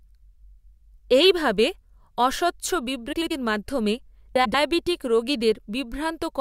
এই ভাবে, অস্বচ্ছ বিবৃ্তির মাধ্যমে, ডায়াবিটিক রোগীদের, বিভ্রান্ত